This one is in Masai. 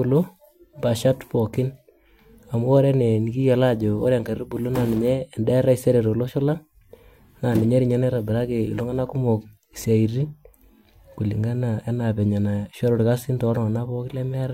impaashat pookin amu ore enaa enikiyiolo aajo ore nkaitubulu naa ninye endaa etaisere tolosho lang' naa ninye naitobiraki iltung'anak kumok isiatin kulingana enaa vyenye naishoru irkasin tooltung'anak pookin lemeeta